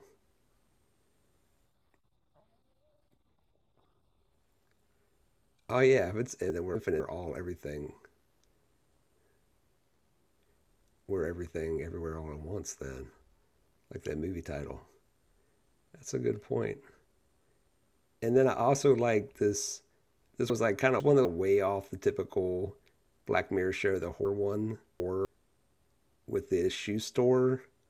Oh yeah, if it's infinite, then we're all everything. We're everything, everywhere, all at once. Then, like that movie title. That's a good point. And then I also like this This one that was like kind of way off the typical Black Mirror show, the horror one with the shoe store